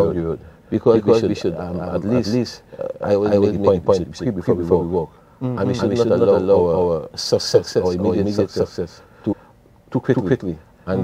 down the road because we should um, at least, uh, I always make a point, we should quit before we walk. Mm. And we should not allow our success, our immediate success, too quickly. And